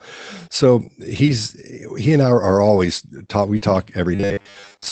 Mm. So he's he and I are always talk. We talk every day. So